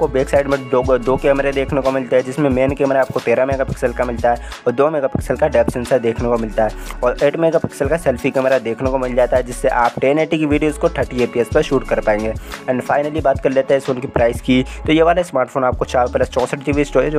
back side में दो दो कैमरे देखने को मिलते हैं जिसमें मेन कैमरा आपको तेरह मेगापिक्सल का मिलता है और दो मेगापिक्सल का डेप सेंसर देखने को मिलता है और एट मेगापिक्सल का सेल्फी कैमरा देखने को मिल जाता है जिससे आप टेन एटी की वीडियो को थर्टी ए पर शूट कर पाएंगे एंड फाइनली बात कर लेते हैं इस फ़ोन की प्राइस की तो ये वाला स्मार्टफोन आपको चार प्लस चौंसठ जी बी स्टोरेज